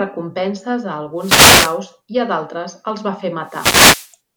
recompenses a alguns esclaus i a d'altres els va fer matar.